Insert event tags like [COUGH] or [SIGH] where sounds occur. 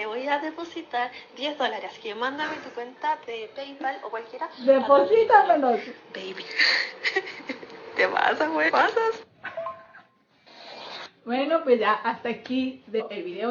voy a depositar 10 dólares, que mándame tu cuenta de PayPal o cualquiera. menos. Baby, [LAUGHS] te pasas, güey, pasas. Bueno, pues ya hasta aquí dejo el video.